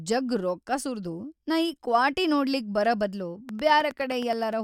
ಜಗ್‌ ರೊಕ್ಕಾ ಸುರ್ದು ನಾ ಈ ಕ್ವಾಟಿ ನೋಡ್ಲಿಕ್ ಬರಬದ್ಲು ಬ್ಯಾರೆಕಡೆ ಯಲ್ಲರೆ